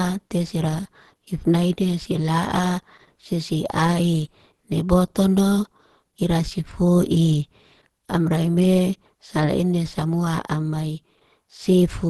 tesira ifnai nesi la'a sisi'ai, ne botono irasifu'i. Amre me sal'ine samu'a amai sifu.